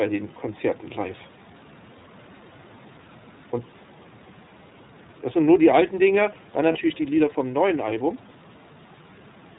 bei den Konzerten live. Und Das sind nur die alten Dinger, dann natürlich die Lieder vom neuen Album.